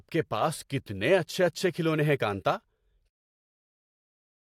کے پاس کتنے اچھے اچھے کھلونے ہیں، کانتا۔ کیا میں ان کے ساتھ کھیل سکتا